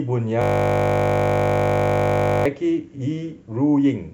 Boon Yang Jackie Yi Ru Ying